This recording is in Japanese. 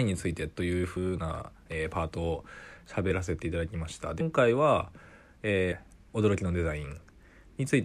インについてという風な、えー、パートを喋らせていただきましたで今回は、えー、驚きのデザインについ